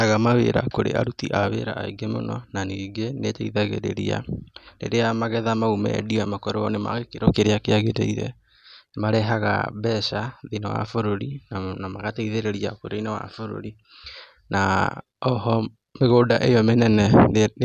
mawĩra kũrĩ aruti a wĩra aingĩ mũno na ningĩ nĩ ĩteithagĩrĩria rĩrĩa magetha mau mendia makorũo nĩ ma gĩkĩro kĩrĩa kĩagĩrĩire nĩ marehaga mbeca thĩinĩ wa bũrũri, na na magateithĩrĩria ũkũrũ-inĩ wa bũrũri, na o ho mĩgũnda ĩo mĩnene nĩ nĩ